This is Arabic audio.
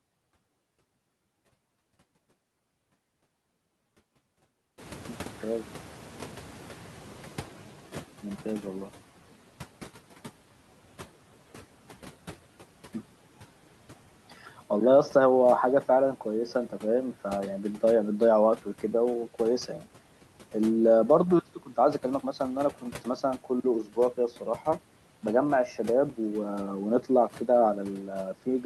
ممتاز ممتاز والله والله يا اسطى هو حاجة فعلا كويسة انت فاهم فيعني بتضيع بتضيع وقت وكده وكويسة يعني ال... برضه يا اسطى كنت عايز اكلمك مثلا ان انا كنت مثلا كل اسبوع كده الصراحة بجمع الشباب و... ونطلع كده على ال... في